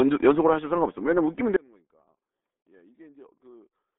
연, 연속으로 하셔도 상관없어요. 왜냐면 웃기면